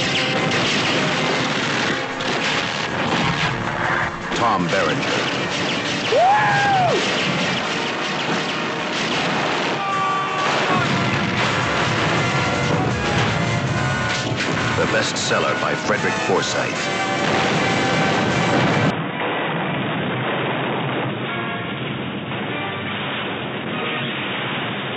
Tom Berenger. bestseller by Frederick Forsyth.